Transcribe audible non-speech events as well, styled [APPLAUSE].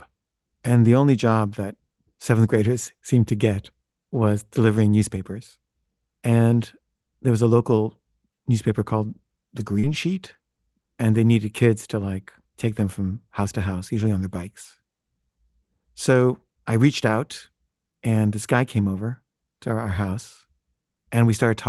And the only job that seventh graders [LAUGHS] seemed to get was delivering newspapers. And there was a local newspaper called The Green Sheet, and they needed kids to like take them from house to house, usually on their bikes. So I reached out, and this guy came over to our house, and we started